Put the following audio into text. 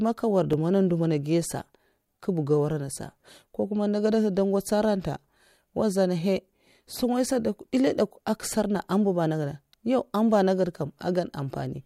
man nka nwarda mana ndo mana un giya sa'kwub gau aran nasa, ko kuma naga'dak dwo ngotsa aranta nwa zan nhey skwingay sat de'kwa ndela de'kwa ehn nkisarna ambu'ba naga'da, nyau amba nagade kam agan ampani